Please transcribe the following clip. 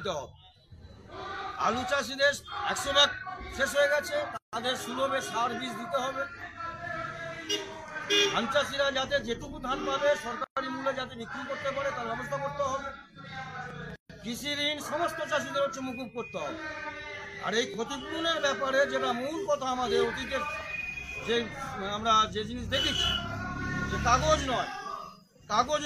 দিতে হবে আলু চাষিদের একশো লাখ শেষ হয়ে গেছে তাদের সুলভে সার বীজ দিতে হবে ধান চাষিরা যাতে যেটুকু ধান পাবে সরকারি মূল্যে যাতে বিক্রি করতে পারে তার ব্যবস্থা করতে হবে কৃষি ঋণ সমস্ত চাষিদের হচ্ছে মুকুব করতে হবে আর এই ক্ষতিপূরণের ব্যাপারে যেটা মূল কথা আমাদের অতীতের যে আমরা যে জিনিস দেখেছি যে কাগজ নয় কাগজ